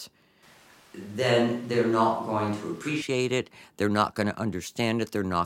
then they're not going to appreciate it. They're not going to understand it. They're not